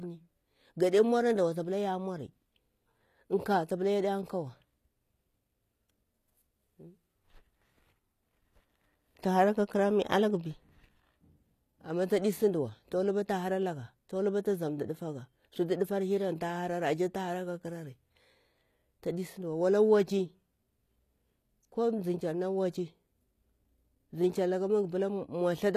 ƙarni gade muri adawa ta pila ya mauri kah ta pila yada ƙawa ya hara aka ƙarami wumi alaguwa amma tadi sinduwa to wula apa ta hara alaga to wulapa ta zamtu ɗufaga ta harari ashe ta hara ala ƙarari tadi sinɗuwa wala waci ko zimkyar na waci zinkyar laka muga oila mu thathatu